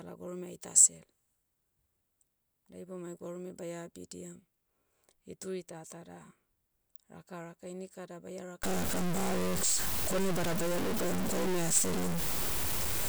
gwarume aita sell. Da iboumai gwarume baia abidiam, ituri tata da, raka rak inaka da baia raka rakam barracks, kone bada baia lou baia ma gwarume aselim.